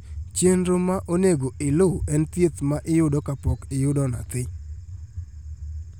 chenro ma onego iluw en thieth ma iyudo kapok iyudo nathi